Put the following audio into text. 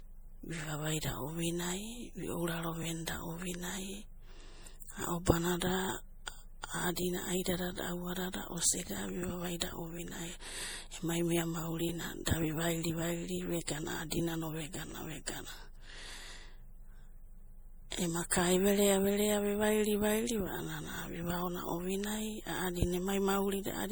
vi'vavaida ovinai, vi auraro venda ovinai aobanada, a'adina aidanada auanada osida vivavaida ovinai, emai mia mauri da vi vairi'vairi veganano a'adina vegana, vegana, emaka e'verea verea e'vairi vairi a'anana vi'vaona ovinai a'adina emai maurida